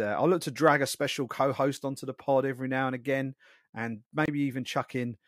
uh, I'll look to drag a special co host onto the pod every now and again, and maybe even chuck in